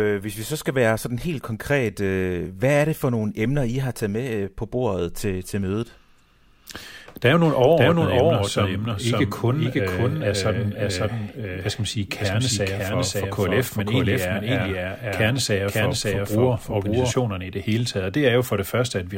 øh, hvis vi så skal være sådan helt konkret, øh, hvad er det for nogle emner, I har taget med øh, på bordet til, til mødet? Der er jo nogle overordnede emner, som ikke kun øh, er sådan øh, hvad skal man sige, kernesager for, for KLF, men egentlig er, er kernesager for, for brugerorganisationerne i det hele taget. Og det er jo for det første, at vi